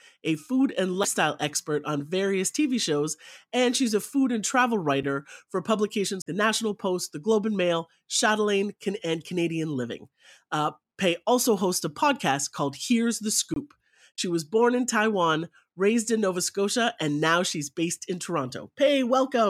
a food and lifestyle expert on various TV shows, and she's a food and travel writer for publications the National Post, the Globe and Mail, Chatelaine, and Canadian Living. Uh, Pay also hosts a podcast called Here's the Scoop. She was born in Taiwan, raised in Nova Scotia, and now she's based in Toronto. Pay, welcome.